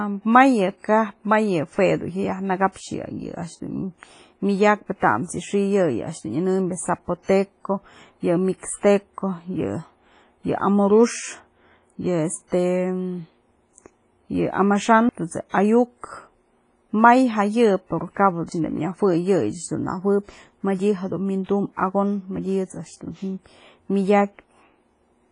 may je'e kaptë may je'e jue dun yaj nëkapxyë yë a'ax dun myëdyakpë tamës xi'i yë, yë a'ax dun nyënëmbyë zapoteco, yë mixteco, yë, yë amuru'ux, yë este, yë amaxa'an, tët's je'e ayu'uk, may ja'a yë pero kapës këxë tëm nyëjuëy, yë yëch dun nëjuëb madyë jedun wi'indum ako'on, mëdyët's a'ax dun ji'im myëdyakpë.